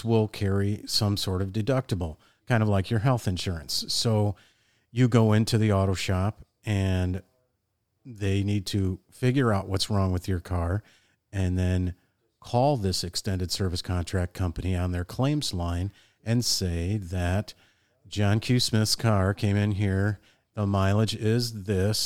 will carry some sort of deductible, kind of like your health insurance. So you go into the auto shop and they need to figure out what's wrong with your car and then call this extended service contract company on their claims line and say that John Q. Smith's car came in here. The mileage is this,